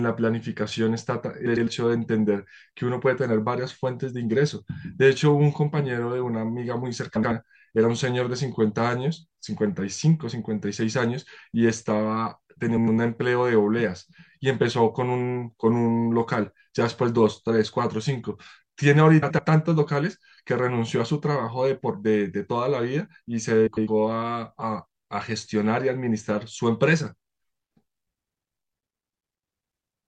la planificación está ta- el hecho de entender que uno puede tener varias fuentes de ingreso. De hecho, un compañero de una amiga muy cercana era un señor de 50 años, cincuenta cincuenta y cinco cincuenta y seis años, y estaba, tenía un empleo de obleas y empezó con un, con un local, ya después dos, tres, cuatro, cinco. Tiene ahorita tantos locales que renunció a su trabajo de, por, de, de toda la vida y se dedicó a, a, a gestionar y administrar su empresa.